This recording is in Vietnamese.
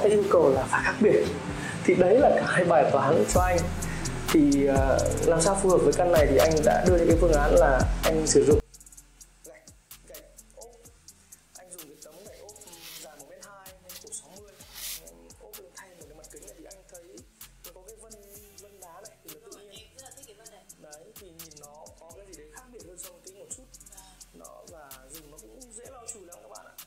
cái yêu cầu là phải khác biệt thì đấy là cái bài toán cho anh thì uh, làm sao phù hợp với căn này thì anh đã đưa ra cái phương án là anh sử dụng gạch gạch ốp anh dùng cái tấm gạch ốp dài một mét hai lên cổ 60 ốp lên thay một cái mặt kính này thì anh thấy nó có cái vân vân đá này thì nó tự nhiên em rất là thích cái vân này đấy thì nhìn nó có cái gì đấy khác biệt hơn so với kính một chút à. Vâng. nó và dùng nó cũng dễ lau chùi lắm các bạn ạ